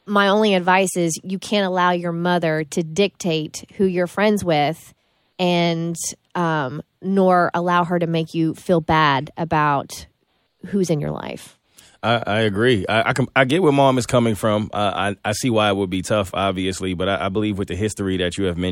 my only advice is you can't allow your mother to dictate who you're friends with and um, nor allow her to make you feel bad about who's in your life. I, I agree. I, I, com- I, get where mom is coming from. Uh, I, I see why it would be tough, obviously, but I, I, believe with the history that you have